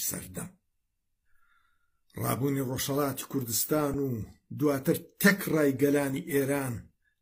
سەردەم ڕابوونی ڕۆژەڵاتی کوردستان و دواتر تەک ڕای گەلانی ئێران